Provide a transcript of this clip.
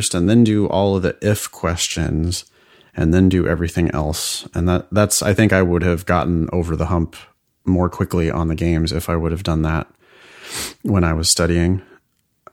and then do all of the if questions, and then do everything else. And that that's I think I would have gotten over the hump more quickly on the games if I would have done that when I was studying.